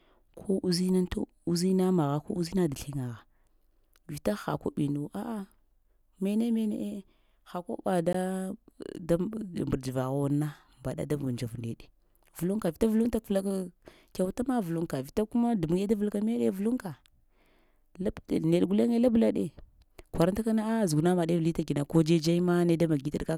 ko uzinan uzina magha, ko uzina daslanga gha vita ha koɓinu wo aah məne eah ha koɓa da mbɗad dzvaghuwo mbɗa da mbɗa dzv nɗə ɗə vhinka vita vlunta vlaka kəwta ma vlunka vita kunna dumung da valka məɗə vlunkaha nəɗe guley kwaranta kana aah zugna maɗe vlita gina ko dze dzai ma ne da magita kak